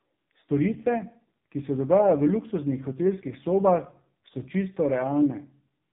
Storitve, ki se dogajajo v luksuznih hotelskih sobah, so čisto realne.